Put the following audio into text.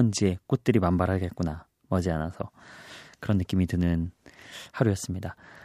천지에 꽃들이 만발하겠구나 머지않아서 그런 느낌이 드는 하루였습니다.